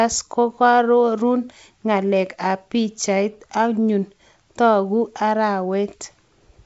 ,koarorun ngalek ap pichait engyun ,taku arawet.